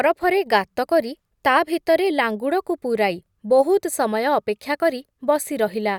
ବରଫରେ ଗାତକରି, ତା’ଭିତରେ ଲାଙ୍ଗୁଡ଼କୁ ପୁରାଇ, ବହୁତ୍ ସମୟ ଅପେକ୍ଷା କରି ବସିରହିଲା ।